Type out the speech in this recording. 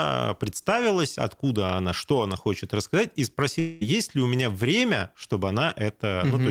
представилась, откуда она, что она хочет рассказать, и спросила, есть ли у меня время, чтобы она это, угу. ну то